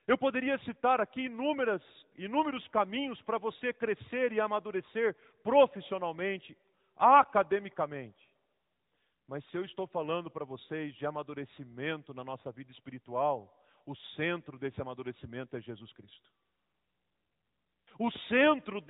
Eu poderia citar aqui inúmeras, inúmeros caminhos para você crescer e amadurecer profissionalmente, academicamente. Mas se eu estou falando para vocês de amadurecimento na nossa vida espiritual, o centro desse amadurecimento é Jesus Cristo. O centro